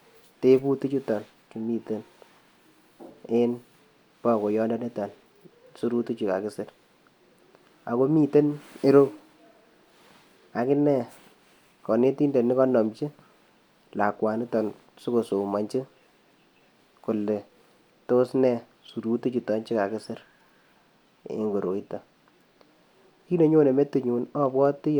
tebutichuton Chu miyu en bokoindoniton surutik Chu kakisir .Ako miten ireyu akine konetindet nekonomchi lakwaniton sikosomonyin kole tos nee siruti chuton kakisiir en route, kit nenyone metinyun abwoti